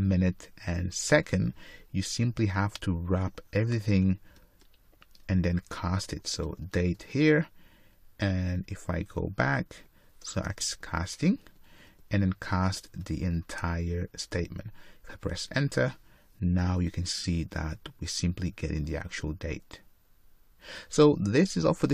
minute, and second, you simply have to wrap everything and then cast it. So date here, and if I go back, so I can casting, and then cast the entire statement. If I press enter, now you can see that we're simply getting the actual date. So this is all for